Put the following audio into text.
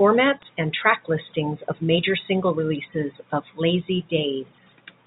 formats and track listings of major single releases of "Lazy Days".